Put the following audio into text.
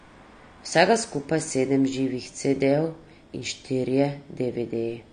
Vsega skupaj sedem živih cedejev in štirje devedeji.